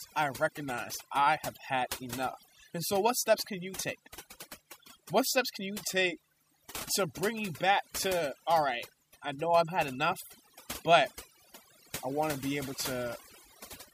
I recognize I have had enough. And so, what steps can you take? What steps can you take to bring you back to all right, I know I've had enough, but I want to be able to